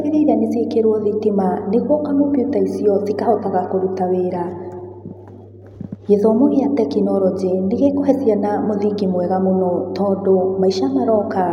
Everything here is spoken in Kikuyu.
nĩciagĩrĩire nĩ ciĩkĩrwo thitima nĩguo kompyuta icio cikahotaga kũruta wĩra. Gĩthomo gĩa tekinoronjĩ nigĩkũhe ciana mũthingi mwega mũno tondu maica maroka